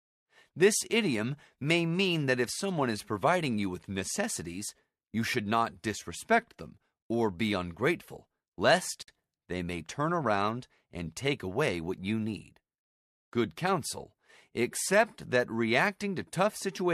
This idiom may mean that if someone is providing you with necessities, you should not disrespect them or be ungrateful, lest they may turn around and take away what you need. Good counsel, except that reacting to tough